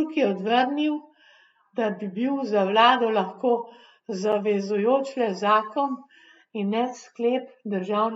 je odvrnil, da bi bil za vlado lahko zavezujoč le zakon in ne sklep državnega